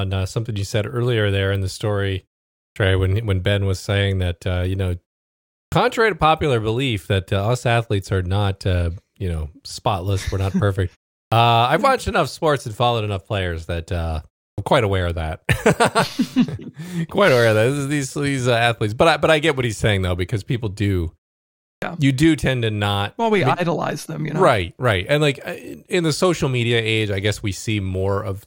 uh, something you said earlier there in the story trey when when ben was saying that uh, you know contrary to popular belief that uh, us athletes are not, uh, you know, spotless, we're not perfect. Uh, I've watched enough sports and followed enough players that uh, I'm quite aware of that. quite aware of that. This is these these uh, athletes, but I, but I get what he's saying though, because people do. Yeah. You do tend to not. Well, we I mean, idolize them, you know. Right, right. And like uh, in the social media age, I guess we see more of